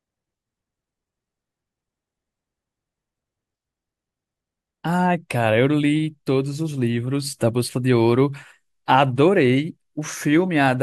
Ai, cara, eu li todos os livros da Bússola de Ouro, adorei o filme, a